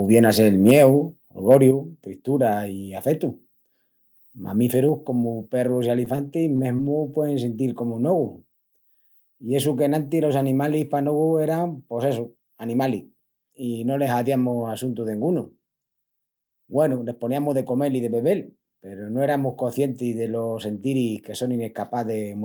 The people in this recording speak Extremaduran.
vien a sel mieu, holgorìu, tristura i afetu. Mamìferus comu perrus i alifantis mesmu puein sentil comu nogu. I essu que enantis los animalis pa nogu eran, pos essu, animalis i no les haziamus assuntu dengunu. Güenu, les poniamus de comel i de bebel peru no eramus coscientis delos sentiris que sonin escapás de